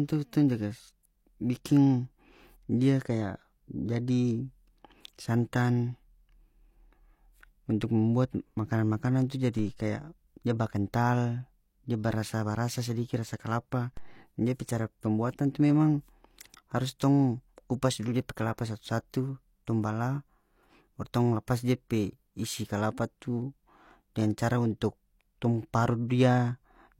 tu tong jaga bikin dia kaya jadi santan untuk membuat makanan-makanan tu jadi kaya dia ba kantal dia ba rasa ba rasa sadiki rasa kalapa dia pe cara pembuatan tu memang harus tong kupas dulu dia pe kalapa satu-satu tong bala baru tong lapas dia pe isi kalapa tu dengan cara untuk tong parut dia